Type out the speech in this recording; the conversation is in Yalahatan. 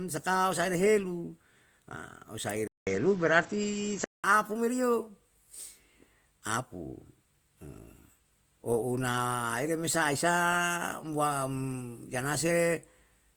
sakao sae heru, sae heru berarti saka apu merio apu o una aeremesa aesya um wa yanase